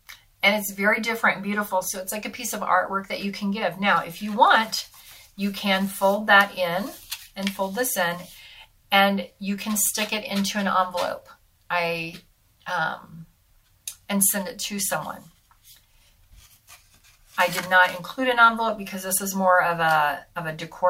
And it's very different and beautiful. So it's like a piece of artwork that you can give. Now, if you want, you can fold that in and fold this in and you can stick it into an envelope. I, um, and send it to someone. I did not include an envelope because this is more of a, of a decor